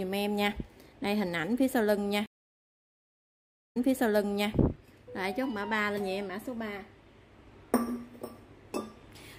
dùm em nha đây hình ảnh phía sau lưng nha rồi chốt mã 3 lên dùm em mã số 3